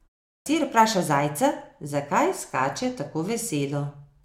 Pastir vpraša zajca, zakaj skače tako veselo.